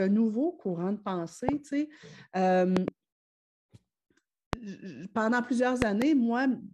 un nouveau courant de pensée. Tu sais. Euh, pendant plusieurs années, moi,